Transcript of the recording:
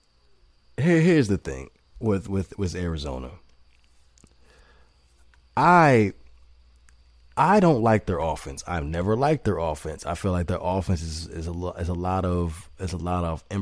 here, here's the thing with with with Arizona. I I don't like their offense. I've never liked their offense. I feel like their offense is is a lo, is a lot of is a lot of